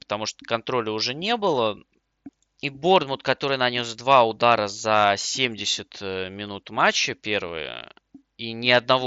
потому что контроля уже не было. И Бормут, который нанес два удара за 70 э, минут матча первые, и ни одного